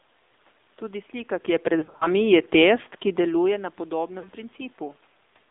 Tudi slika, ki je pred vami je test, ki deluje na podobnem principu.